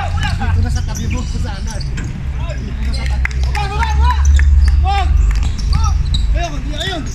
ayun.